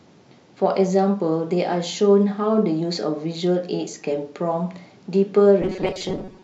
for example they are shown how the use of visual aids can prompt deeper reflection